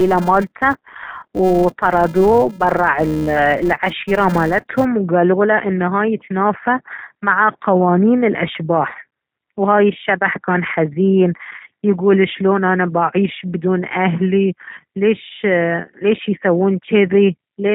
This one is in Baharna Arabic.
مالته وطردوه برع العشيرة مالتهم وقالوا له ان هاي يتنافى مع قوانين الاشباح وهاي الشبح كان حزين يقول شلون انا بعيش بدون اهلي ليش ليش يسوون جذي لين